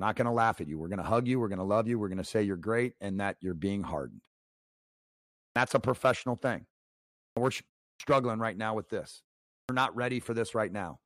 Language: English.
not going to laugh at you. We're going to hug you. We're going to love you. We're going to say you're great and that you're being hardened. that's a professional thing. we're we're struggling right now with this. not ready for this right now,